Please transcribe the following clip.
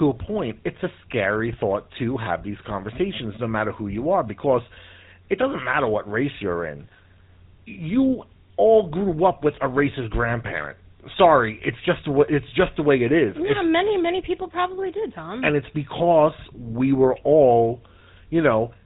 a point, it's a scary thought to have these conversations, no matter who you are, because it doesn't matter what race you're in. You all grew up with a racist grandparent. Sorry, it's just it's just the way it is. Yeah, it's, many many people probably did, Tom. And it's because we were all, you know,